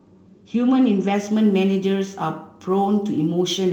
human investment managers are prone to emotion and